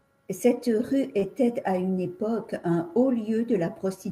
Cette rue était à une époque un haut lieu de la